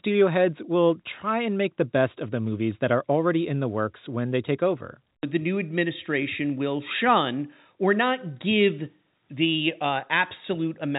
studio heads will try and make the best of the movies that are already in the works when they take over. The new administration will shun or not give the uh, absolute amount